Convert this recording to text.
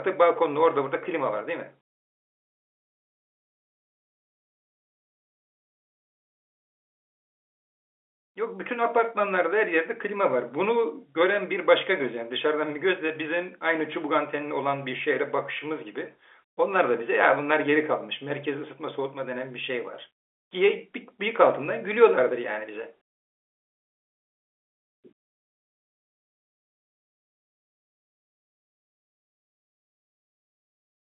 tarafta balkonda orada burada klima var değil mi? Yok bütün apartmanlarda her yerde klima var. Bunu gören bir başka göz yani dışarıdan bir göz de bizim aynı çubuk antenli olan bir şehre bakışımız gibi. Onlar da bize ya bunlar geri kalmış. merkez ısıtma soğutma denen bir şey var. Diye bi- bıyık altından gülüyorlardır yani bize.